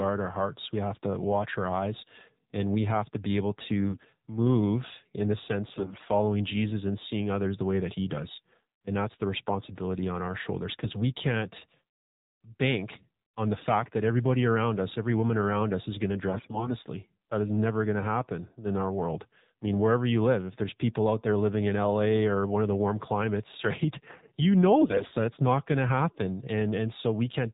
guard our hearts we have to watch our eyes and we have to be able to move in the sense of following jesus and seeing others the way that he does and that's the responsibility on our shoulders because we can't bank on the fact that everybody around us every woman around us is going to dress modestly that is never going to happen in our world I mean, wherever you live, if there's people out there living in LA or one of the warm climates, right? You know this. That's not going to happen, and and so we can't